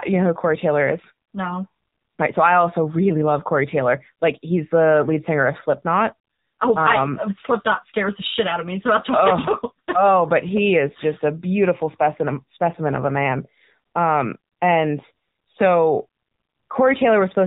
You know who Corey Taylor is? No. All right. So I also really love Corey Taylor. Like he's the lead singer of Slipknot. Oh, um, I, uh, Slipknot scares the shit out of me, so that's why oh, I don't. oh, but he is just a beautiful specimen specimen of a man. Um, and so Corey Taylor was supposed